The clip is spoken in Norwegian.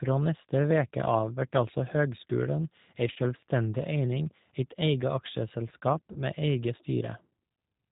neste veke av vert altså høgskulen ei sjølvstendig eining, eit eige aksjeselskap med eige styre.